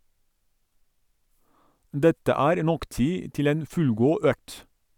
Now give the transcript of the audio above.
Dette er nok tid til en fullgod økt.